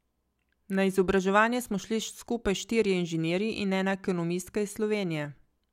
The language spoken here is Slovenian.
Na izobraževanje smo šli skupaj štirje inženirji in ena ekonomistka iz Slovenije.